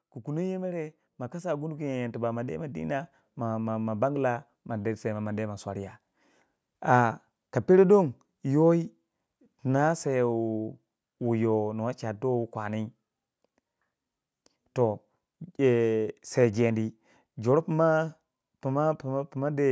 ku kunong yọ mere ma kasa gundu ki tubak ma de ma dina ma ma ma bangla ma de swẹ mo ma de ma swarya a ka pẹro do n yoi tina swẹ wu nwa charduwe kwani toh yoh sei jendi jor pima pima pima pima